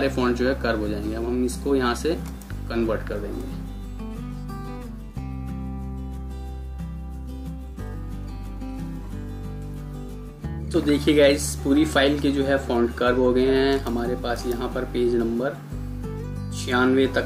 font जो है curve हो जाएंगे अब हम इसको यहाँ से कन्वर्ट कर देंगे तो देखिए गाइज पूरी फाइल के जो है फॉन्ट कर्व हो गए हैं हमारे पास यहाँ पर पेज नंबर छियानवे तक